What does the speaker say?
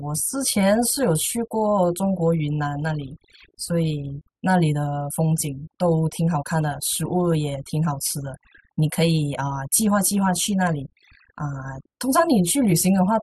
我之前是有去过中国云南那里，所以那里的风景都挺好看的，食物也挺好吃的。你可以啊、计划计划去那里啊、通常你去旅行的话，